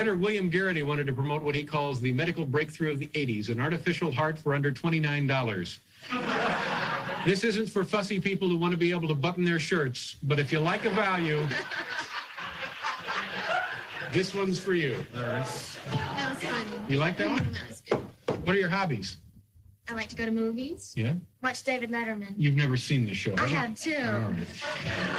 William Garrity wanted to promote what he calls the medical breakthrough of the 80s an artificial heart for under $29. This isn't for fussy people who want to be able to button their shirts, but if you like a value, this one's for you. All right. That was fun. You like that one? Mm, that was good. What are your hobbies? I like to go to movies. Yeah. Watch David Letterman. You've never seen the show. I have too. All